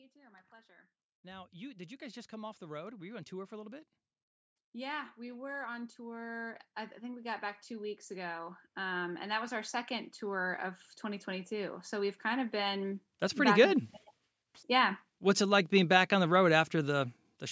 meet you too. My pleasure. Now, you did you guys just come off the road? Were you on tour for a little bit? Yeah, we were on tour. I think we got back two weeks ago, um, and that was our second tour of 2022. So we've kind of been. That's pretty good. yeah. What's it like being back on the road after the the